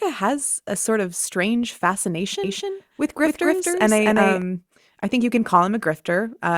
has a sort of strange fascination with grifters, and I um I think you can call him a grifter.